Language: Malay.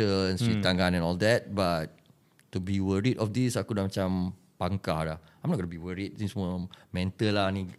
precautions hmm. Cuci tangan and all that But to be worried of this Aku dah macam pangkah dah I'm not gonna be worried This one mental lah ni